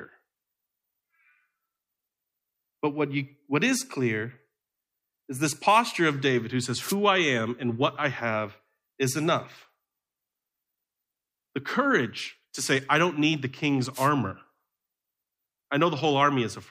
But what, you, what is clear is this posture of David who says, Who I am and what I have is enough. The courage to say, I don't need the king's armor. I know the whole army is